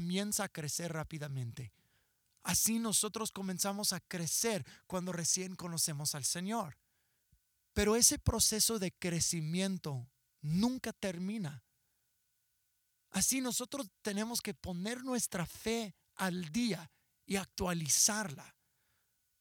comienza a crecer rápidamente. Así nosotros comenzamos a crecer cuando recién conocemos al Señor. Pero ese proceso de crecimiento nunca termina. Así nosotros tenemos que poner nuestra fe al día y actualizarla.